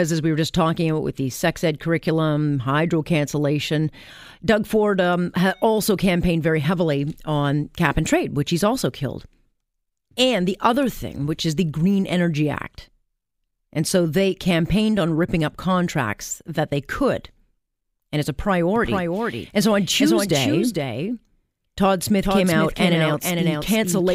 as we were just talking about with the sex ed curriculum, hydro cancellation, Doug Ford um, also campaigned very heavily on cap and trade, which he's also killed. And the other thing, which is the Green Energy Act. And so they campaigned on ripping up contracts that they could. And it's a priority. And so on Tuesday, Todd Smith came out and announced the cancellation